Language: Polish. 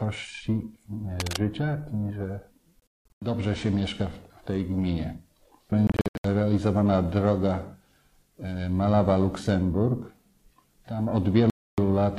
jakości e, życia, że dobrze się mieszka w tej gminie. Będzie realizowana droga e, Malawa-Luksemburg. Tam od wielu, wielu lat